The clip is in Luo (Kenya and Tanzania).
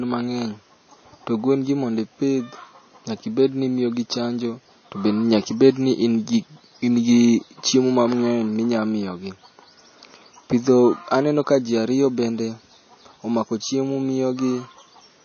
mang'eny to gwengi gi mondo ipidh nyaka ibedni ni imiyogi chanjo to bende nyaka ibedni ingi chiemo mang'eny mi nyamiyogi. pidho aneno ka ji ariyo bende omako chiemo miyogi